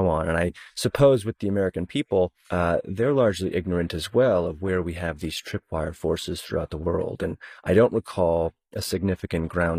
on. And I suppose with the American people, uh, they're largely ignorant as well of where we have these tripwire forces throughout the world. And I don't recall a significant ground